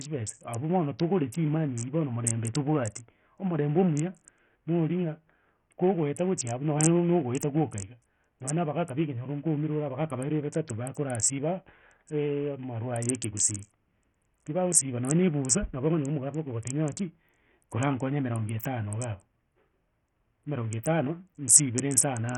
chibese. Abwo bono togoreti imani eywo. mbono morembe tobwati. omorembe omuya nori buna. kwo gueta nonya abagaka be. ekenyoro. koumera ore abagakaka babere. batalo. bakora siba. Amarua aya ye ekegusii ki bagosiba nonya ebusaa. nabo okonywa omogoka ogogotebi bana ngaki kwa konya emerongo nonya etano ngabu. isibire insaa